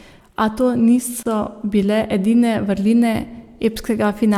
A to niso bile edine vrline epskega